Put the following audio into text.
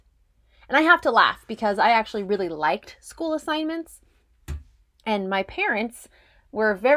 And I have to laugh because I actually really liked school assignments. And my parents were very